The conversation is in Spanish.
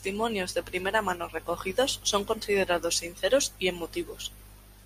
testimonios de primera mano recogidos son considerados sinceros y emotivos.